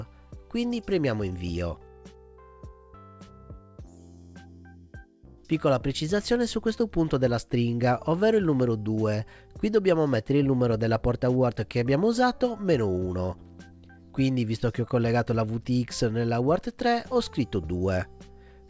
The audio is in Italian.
quindi premiamo invio. Piccola precisazione su questo punto della stringa, ovvero il numero 2. Qui dobbiamo mettere il numero della porta WART che abbiamo usato, meno 1. Quindi visto che ho collegato la VTX nella UART 3 ho scritto 2.